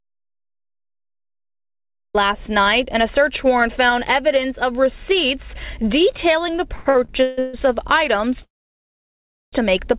last night, and a search warrant found evidence of receipts detailing the purchase of items to make the